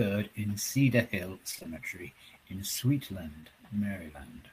interred in Cedar Hill Cemetery in Suitland, Maryland.